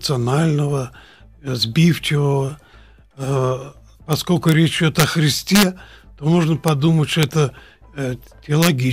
эмоционального, э, сбивчивого. Э, поскольку речь идет о Христе, то можно подумать, что это э, теологический